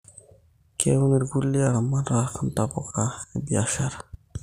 Keun irkulie laramatak ntapuka ebiashara